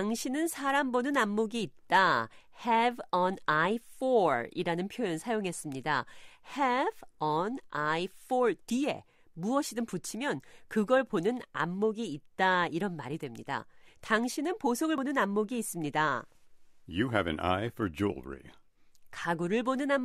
당신은 사람 보는 안목이 있다. have an eye for 이라는 표현 사용했습니다. have an eye for 뒤에 무엇이든 붙이면 그걸 보는 안목이 있다 이런 말이 됩니다. 당신은 보석을 보는 안목이 있습니다. You have an eye for jewelry. 가구를 보는